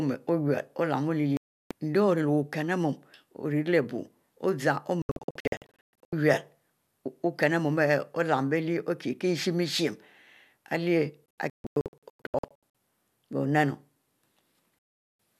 olam oleh-leh endieh ori leh wukin anu opie, oyleh olam orolyieh ari oririeleh bie opie oma oyule olem bieiylieh okie bukim amu irieh leh iki wuo oyur leh oninu